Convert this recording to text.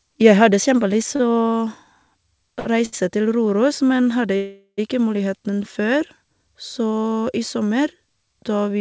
Jeg hadde kjempelyst å reise til Røros, men hadde ikke muligheten før, så i sommer, da